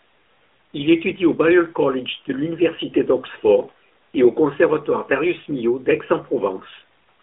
Il étudie au Balliol College de l'Université d'Oxford, et au Conservatoire Darius Milhaud d'Aix-en-Provence.